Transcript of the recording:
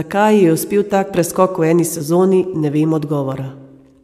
Zakaj ji je uspel tak preskok v eni sezoni, ne vem odgovora.